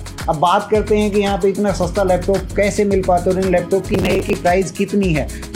अब बात करते हैं कि यहाँ पे इतना सस्ता लैपटॉप कैसे मिल पाता है और इन लैपटॉप की नए की प्राइस कितनी है तो